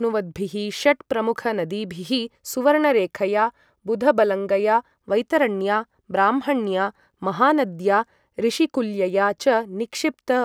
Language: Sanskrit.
प्राप्नुवद्भिः षट् प्रमुख नदीभिः सुवर्णरेखया, बुधबलङ्गया, वैतरण्या, ब्राह्मण्या, महानद्या, ऋषिकुल्यया च निक्षिप्त